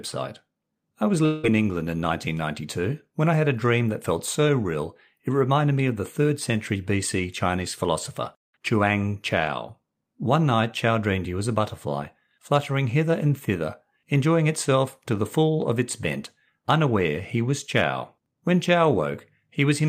website. I was in England in 1992 when I had a dream that felt so real it reminded me of the 3rd century BC Chinese philosopher Chuang Chou. One night Chou dreamed he was a butterfly, fluttering hither and thither, enjoying itself to the full of its bent, unaware he was Chou. When Chou woke, he was